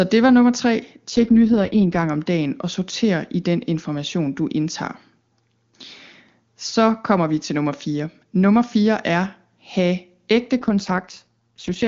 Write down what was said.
det var nummer tre. Tjek nyheder en gang om dagen og sorter i den information, du indtager. Så kommer vi til nummer 4. Nummer 4 er have ægte kontakt, social